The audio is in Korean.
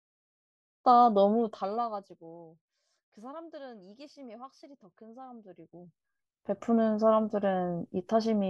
사람마다 너무 달라가지고 그 사람들은 이기심이 확실히 더 큰 사람들이고 베푸는 사람들은 이타심이